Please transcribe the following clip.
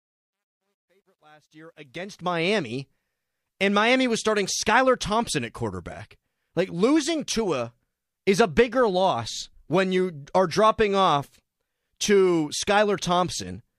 and a half point favorite last year against Miami. And Miami was starting Skylar Thompson at quarterback. Like losing Tua is a bigger loss when you are dropping off to Skylar Thompson